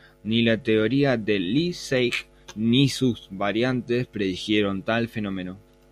Ni la teoría de Le Sage ni sus variantes predijeron tal fenómeno.